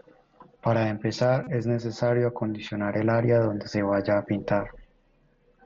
Para empezar, es necesario acondicionar el área donde se vaya a pintar.